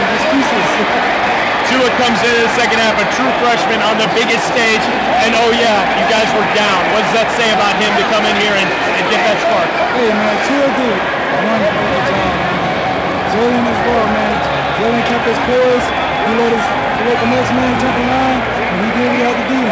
Tua comes in in the second half, a true freshman on the biggest stage, and oh yeah, you guys were down. What does that say about him to come in here and, and get that spark? Hey man, Tua did a wonderful job. Jalen as well, man. Jalen kept his poise. He let his he let the next man jump around, and he did what he had to do.